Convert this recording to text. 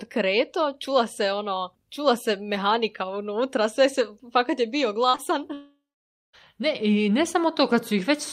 kreto, čula se ono, čula se mehanika unutra, sve se, fakat je bio glasan. Ne, i ne samo to, kad su ih već